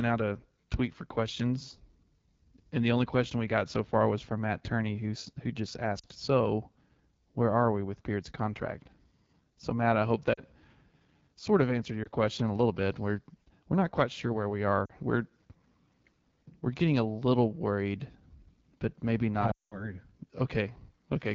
out a tweet for questions, and the only question we got so far was from Matt Turney, who who just asked, "So, where are we with Beard's contract?" So, Matt, I hope that sort of answered your question a little bit. We're we're not quite sure where we are. We're we're getting a little worried, but maybe oh, not. worried. Okay. Okay,